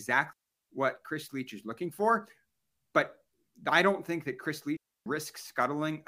exactly what Chris Leitch is looking for, but I don't think that Chris Leitch risk scuttling